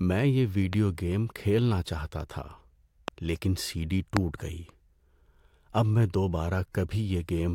میں یہ video game کھیلنا چاہتا تھا لیکن سی ڈی ٹوٹ گئی۔ اب میں دوبارہ کبھی یہ گیم